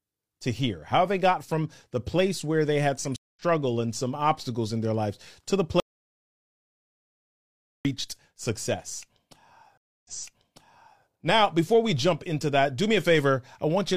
to here? How they got from the place where they had some struggle and some obstacles in their lives to the place reached success? Now, before we jump into that, do me a favor. I want you